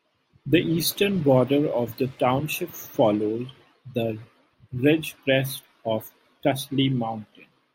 The eastern border of the township follows the ridgecrest of Tussey Mountain.